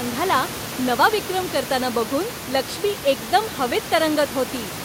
संघाला नवा विक्रम करताना बघून लक्ष्मी एकदम हवेत तरंगत होती.